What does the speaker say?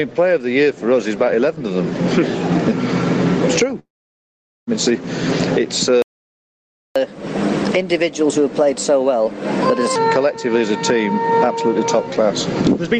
mean, player of the year for us is about 11 of them. it's true, mean, it's, the, it's uh, individuals who have played so well but as collectively as a team, absolutely top class. There's been